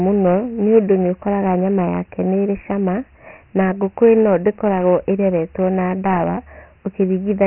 mũno, nĩ ũndũ nĩũkoraga nyama yake nĩrĩ cama, na ngũkũ ĩno ndĩkoragwo ĩreretwo na ndawa, ũkĩringithania